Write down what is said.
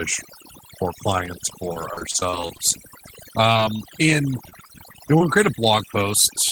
for clients, for ourselves. Um, in you know, when we create a blog post,